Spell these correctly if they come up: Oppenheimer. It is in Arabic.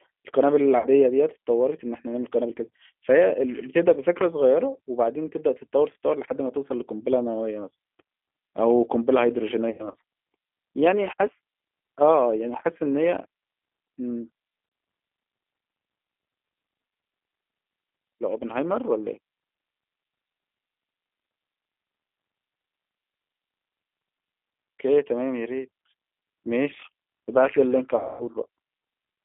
القنابل العادية ديت اتطورت ان احنا نعمل قنابل كذا فهي ال- بتبدأ بفكرة صغيرة وبعدين تبدأ تتطور تتطور لحد ما توصل لقنبلة نووية مثلا او قنبلة هيدروجينية مثلا يعني حاسس اه يعني حاسس ان هي مم، لو اوبنهايمر ولا ايه اوكي تمام يا ريت ماشي ابعت لي اللينك طول بقى